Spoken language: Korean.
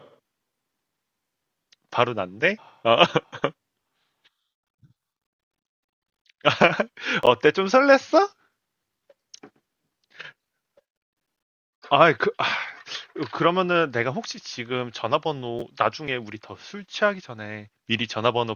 바로 난데? 어, 어때? 좀 설렜어? 아, 그, 아, 그러면은 내가 혹시 지금 전화번호 나중에 우리 더 술 취하기 전에 미리 전화번호